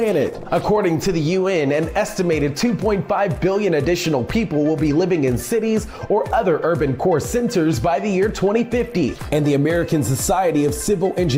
planet. According to the UN, an estimated 2.5 billion additional people will be living in cities or other urban core centers by the year 2050, and the American Society of Civil